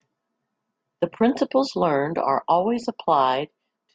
The principles learned are always applied to